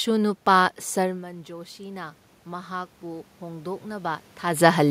ꯃꯁꯨꯅꯨꯄꯥ, ꯁꯔꯃꯟ ꯖꯣꯁꯤꯅ, ꯃꯍꯥꯛꯄꯨ ꯍꯣꯡꯗꯣꯛꯅꯕ ꯊꯥꯖꯍꯜꯂꯤ꯫